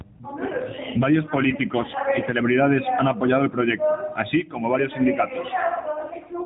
Varios políticos y celebridades han apoyado el proyecto, así como varios sindicatos.